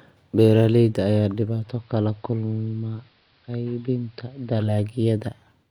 Beeraleyda ayaa dhibaato kala kulma qeybinta dalagyada.